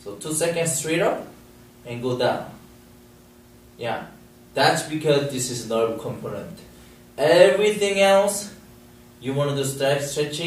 so two seconds straight up and go down. Yeah, that's because this is nerve component. Everything else, you want to do stretch, stretching,